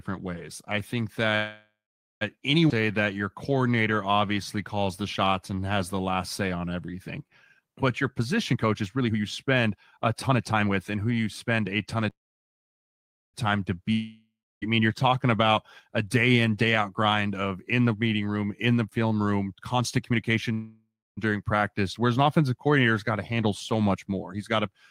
different ways. I think that anyone say that your coordinator obviously calls the shots and has the last say on everything but your position coach is really who you spend a ton of time with and who you spend a ton of time to be mean, you're talking about a day in, day out grind of in the meeting room, in the film room, constant communication during practice. Whereas an offensive coordinator's got to handle so much more. He's got to